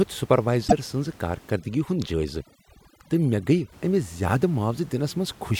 ہیوٚت سپروائزر سٕنٛز کارکردگی ہنٛد جٲیزٕ تہٕ مےٚ گٔیۍ أمس زیٛادٕ معاوضہٕ دنس منز خوشی۔